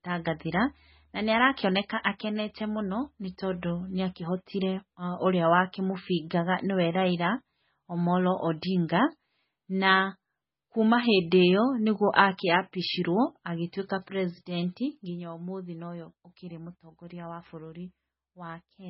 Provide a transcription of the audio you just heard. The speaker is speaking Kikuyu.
gũgĩtangathĩra na nĩarakĩoneka akenete mũno nĩ tondũ nĩakĩhotire ũrĩa wa kĩmũbingaga nĩwe Raila Omolo Odinga, na, kuma hĩndĩ ĩo nĩguo akĩapishagwo agĩtuweka president nginya ũmũthĩ ũyũ nowe ũkĩrĩ mũtongoria wa bũrũri, wa